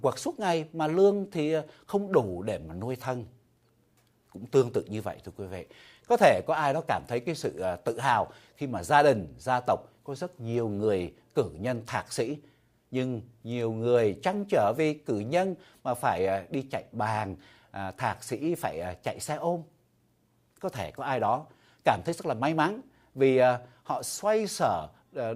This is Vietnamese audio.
quật suốt ngày mà lương thì không đủ để mà nuôi thân cũng tương tự như vậy thưa quý vị có thể có ai đó cảm thấy cái sự à, tự hào khi mà gia đình gia tộc có rất nhiều người cử nhân thạc sĩ nhưng nhiều người trăn trở vì cử nhân mà phải à, đi chạy bàn à, thạc sĩ phải chạy xe ôm có thể có ai đó cảm thấy rất là may mắn vì họ xoay sở